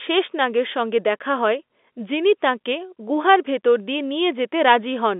শেষনাগের সঙ্গে দেখা হয়, যিনি তাঁকে গুহার ভিতর দিয়ে নিয়ে যেতে রাজি হন।